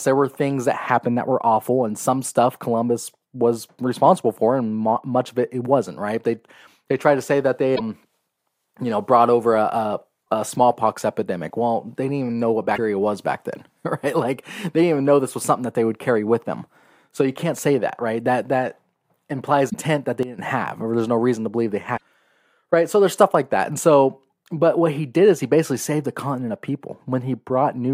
there were things that happened that were awful, and some stuff Columbus was responsible for, and mo- much of it it wasn't. Right? They they tried to say that they um, you know, brought over a, a a smallpox epidemic. Well, they didn't even know what bacteria was back then, right? Like they didn't even know this was something that they would carry with them. So you can't say that, right? That that implies intent that they didn't have, or there's no reason to believe they had Right? So there's stuff like that. And so but what he did is he basically saved a continent of people when he brought new